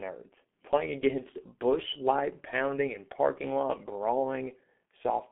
nerds, playing against Busch Light pounding and parking lot brawling softball